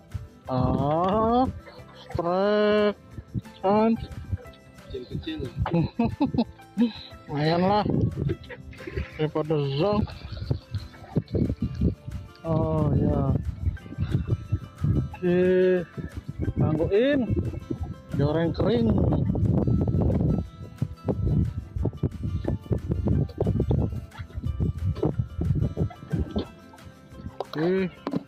oh truk kan kecil-kecil lah daripada zonk oh ya oke tangguin goreng kering oke